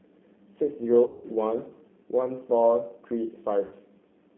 six zero one one four three five